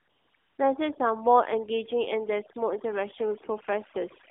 lessons are more engaging and there's more interaction with professors